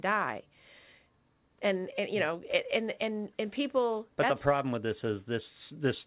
die and, and you know and and and people but the problem with this is this this